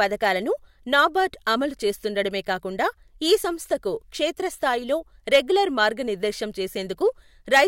పథకాలను నాబార్డు అమలు చేస్తుండడమే కాకుండా ఈ సంస్థకు క్షేత్రస్థాయిలో రెగ్యులర్ మార్గనిర్దేశం చేసేందుకు,